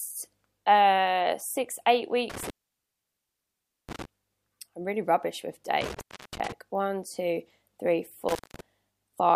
uh, six eight weeks I'm really rubbish with dates. check. One, two, three, four,